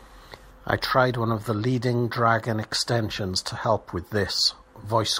I tried one of the leading Dragon extensions to help with this, Voice